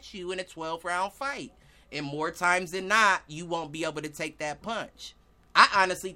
you in a 12 round fight. And more times than not, you won't be able to take that punch. I honestly